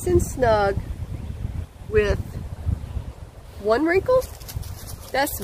and snug with one wrinkle. That's the